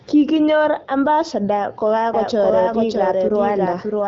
Kikinyor Ambassada kokachoree piik ab Rwanda